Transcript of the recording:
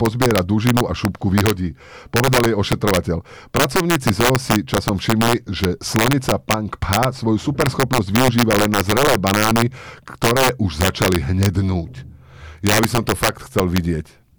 pozbiera dužinu a šúpku vyhodí. Povedal jej ošetrovateľ. Pracovníci zoo si časom všimli, že slonica punk Pha svoju superschopnosť využíva len na zrelé banány, ktoré už začali hnednúť. Ja by som to fakt chcel vidieť.